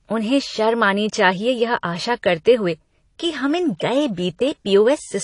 उन्हें शर्म आनी चाहिए यह आशा करते हुए कि हम इन गए बीते पी ओ एस